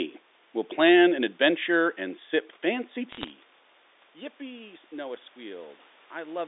me. We'll plan an adventure and sip fancy tea. Yippee, Noah squealed. I love